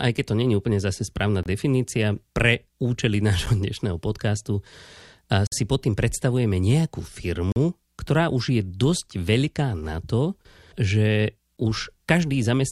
aj keď to nie je úplne zase správna definícia, pre účely nášho dnešného podcastu si pod tým predstavujeme nejakú firmu, ktorá už je dosť veľká na to, že už každý zamestnanec